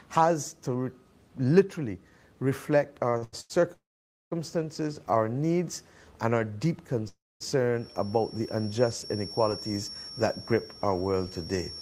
has to literally reflect our circumstances, our needs, and our deep concern about the unjust inequalities that grip our world today. We believe